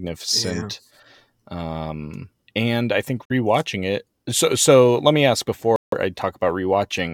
magnificent. Yeah. Um and I think rewatching it so so let me ask before I talk about rewatching,